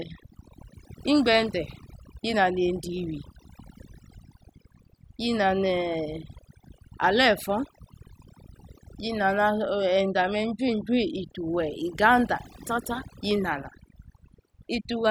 na ni eindiwi, yina ni ee’ ale for. Yi naa nende ame’ juijui. ituwe. iganda chacha yina nang. Ituwe